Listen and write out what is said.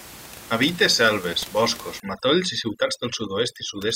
Habita selves, boscos, matolls i ciutats del sud-oest i sud-est